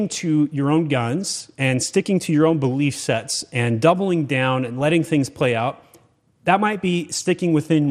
to your own guns and sticking to your own belief sets and doubling down and letting things play out, that might be sticking within